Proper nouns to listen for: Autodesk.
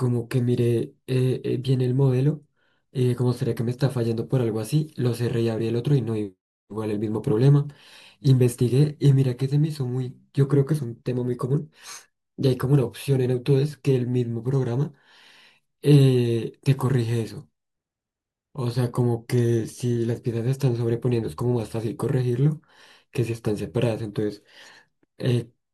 como que miré eh, eh, bien el modelo, eh, como sería que me está fallando por algo así, lo cerré y abrí el otro y no i- igual el mismo problema. Investigué y mira que se me hizo muy, yo creo que es un tema muy común. Y hay como una opción en Autodesk que el mismo programa eh, te corrige eso. O sea, como que si las piezas se están sobreponiendo es como más fácil corregirlo que si están separadas. Entonces, eh,